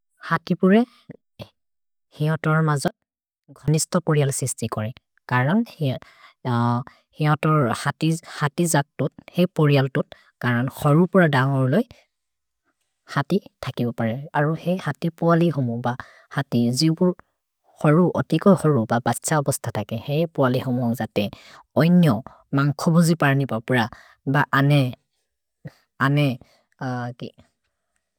हति पुरे हिअतर् मजत् घनिस्त पोरिअल् सेस्ति करे, करन् हिअतर् हति जक्तोत्, हे पोरिअल् तोत्, करन् हरु प्र दान्गरुले हति थकि बोपरे। अरु हे हति पुअलि होमो ब हति जिबुर् हरु अतिको हरु ब बच्छ ओबस्थ थकि हे पुअलि होमो जाते ओइनो मन्ग् खोबुजि परनि पपुर ब अने